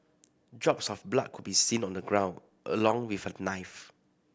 drops of blood could be seen on the ground along with a knife